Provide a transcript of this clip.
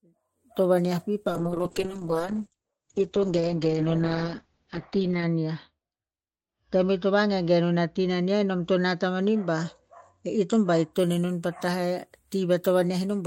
To vanea pi pa morok keno buan, to gegeh non a tinanea. Tem ito vagegeh non a tinanea nom to nat amani ba, e i to baiton enon pa ta e ti ve to vaneha no